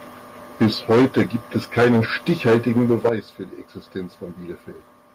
Bis heute gibt es keinen stichhaltigen Beweis für die Existenz von Bielefeld.